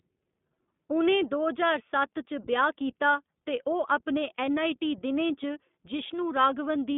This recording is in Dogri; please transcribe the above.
उ'नें दो ज्हार सत्त च ब्याह्‌‌ कीता ते ओह्‌‌ अपने ऐन्न. आई. टी. दिनें च जिश्णु राघवन दी